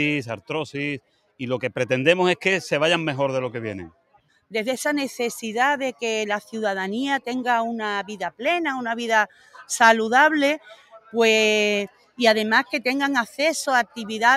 artrosis, y lo que pretendemos es que se vayan mejor de lo que vienen. Desde esa necesidad de que la ciudadanía tenga una vida plena, una vida saludable, pues y además que tengan acceso a actividades